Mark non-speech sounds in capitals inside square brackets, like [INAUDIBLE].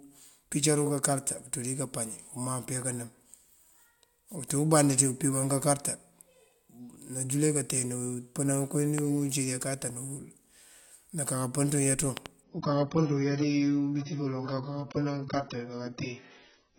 bupicërul kankarta kanţú dí kapaña umaŋ kayá kënëm. [NOISE] ţí uband ţí upiban kankarta [NOISE] najule kanteen nupënan koowí cíwí kawáatanul. Na kanpën ţun nuyá ţun, ukaka pën ţun nuyá ubutik duloŋ kak naloŋ kapënan kankarëta canteen.